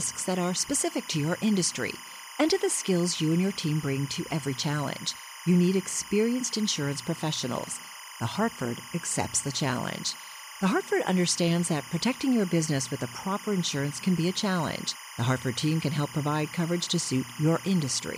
risks tasks that are specific to your industry and to the skills you and your team bring to every challenge. You need experienced insurance professionals. The Hartford accepts the challenge. The Hartford understands that protecting your business with the proper insurance can be a challenge. The Hartford team can help provide coverage to suit your industry.